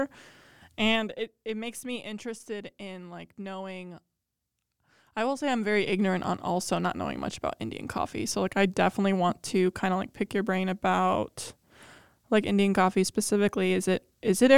and it, it makes me interested in like knowing I will say I'm very ignorant on also not knowing much about Indian coffee. So like I definitely want to kind of like pick your brain about like Indian coffee specifically. Is it is it